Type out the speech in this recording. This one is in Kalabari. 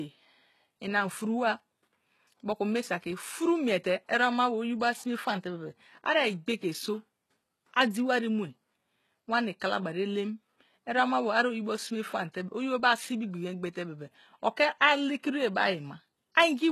inau furu wa, mi saki furu miete, ésébo amabo oyibo asince fonte be̱be̱ asa igbe the so adi warn unde. klani kalabari elem eicbo ámábo a oyibo sime fmte be oyibo bo asibi egbigi me gbete be̱be̱ oke alekiri bai ayi ma a ingi